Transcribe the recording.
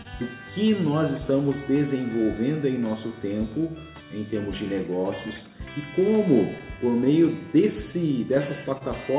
do que nós estamos desenvolvendo em nosso tempo, em termos de negócios, e como por meio desse, dessas plataformas